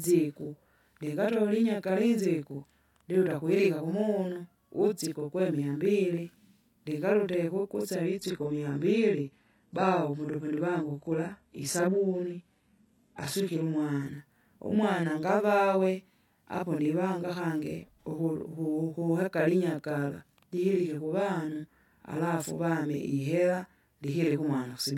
inziku, ndikatoli inyakala inziku, ndiuta kwilika kwilika kumunu, utsiko kwe miambili. Ndingalute ku- kuseva isiko miambili bao upundupundi vangu kula isabuni, asukile umwana. Umwana ngavawe apo ndivanga kange ukulu- uku- ukuweka linyakala, lilike kuvanu, alafu vame ihela, ndikilike umwana